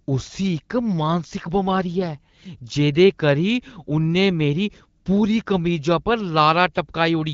उस्सी इक मानसिक बमारी ऐ जेह्दे करी उʼन्नै मेरी पूरी कमीजा पर लारां टपकाई